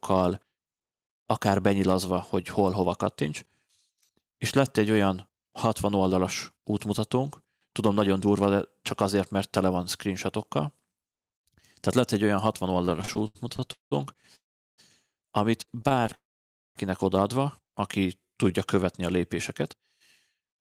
akár benyilazva, hogy hol, hova kattints, és lett egy olyan 60 oldalas útmutatónk, tudom, nagyon durva, de csak azért, mert tele van screenshotokkal. Tehát lett egy olyan 60 oldalas útmutatónk, amit bárkinek odaadva, aki tudja követni a lépéseket,